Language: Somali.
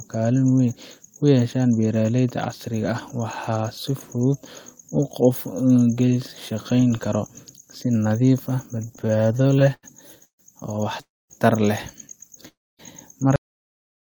kaalin weyn ku yeeshaan beeralayda casriga ah. Waxaa fudud in qof keligii shaqayn karo, si nadiif ah, badbaado leh, oo waxtar leh. Marka